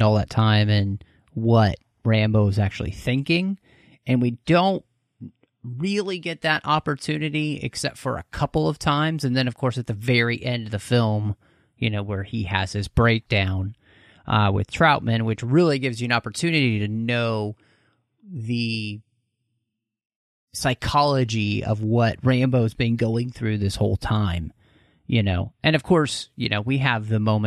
all that time and what Rambo is actually thinking, and we don't really get that opportunity except for a couple of times. And then, of course, at the very end of the film, you know, where he has his breakdown uh, with Troutman, which really gives you an opportunity to know the psychology of what Rambo's been going through this whole time, you know. And of course, you know, we have the moments